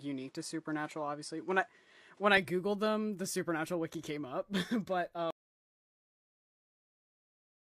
unique to supernatural, obviously. When I when I googled them, the supernatural wiki came up, but um Wikipedia